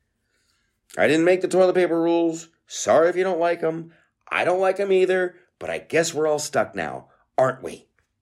I didn't make the toilet paper rules. Sorry if you don't like them. I don't like them either, but I guess we're all stuck now, aren't we?